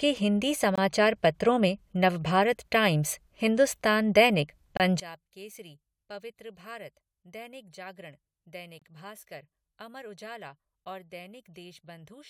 के हिंदी समाचार पत्रों में नवभारत टाइम्स, हिंदुस्तान दैनिक, पंजाब केसरी, पवित्र भारत, दैनिक जागरण, दैनिक भास्कर, अमर उजाला और दैनिक देशबंधु